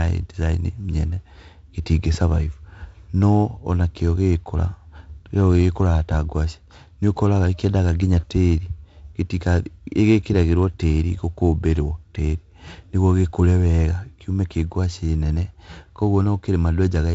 maĩ gĩtingĩ survive no onakĩo gĩgĩkũra kĩo gĩkũraga ta ngwacĩ nĩ ũkora nĩkĩendaga nginya tĩri gĩtĩga nĩgĩkĩragĩrwo tĩri gũkũmbĩrwo tĩri nĩgũo gĩkũre wega kiũme kĩ ngwacĩ nene kũogũo ona ũkĩrĩma ndwenjaga